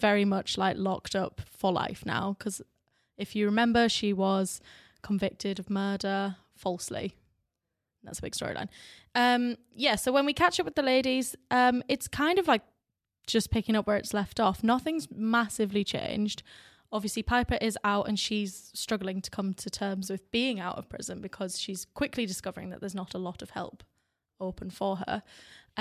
very much like locked up for life now because if you remember, she was convicted of murder falsely. That's a big storyline. Um, yeah, so when we catch up with the ladies, um, it's kind of like just picking up where it's left off. Nothing's massively changed. Obviously, Piper is out and she's struggling to come to terms with being out of prison because she's quickly discovering that there's not a lot of help open for her.